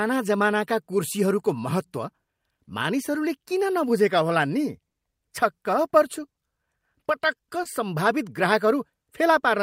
जमानाका कुर्सीहरूको महत्त्व मानिसहरूले किन नबुझेका होलान् नि? छक्क पर्छु। पटक्क सम्भवित ग्राहकहरू फेला पार्न